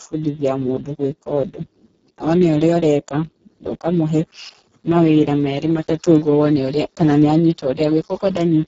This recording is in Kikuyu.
gũbundithia mũndũ gwĩka ũndũ, one ũrĩa ũreka, ũkamũhe mawĩra merĩ matatũ ũguo, wone ũrĩa kana nĩ anyita ũrĩa agwĩka, akorwo ndanyitĩte